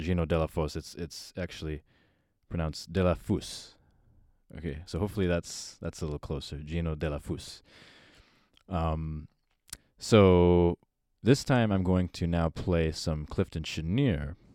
Geno Della Fos. It's it's actually pronounced Della Fus. Okay, so hopefully that's that's a little closer. Geno Della Fus. Um, so this time I'm going to now play some Clifton Chenier